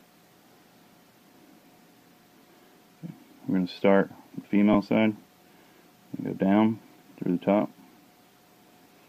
We're going to start the female side, go down through the top.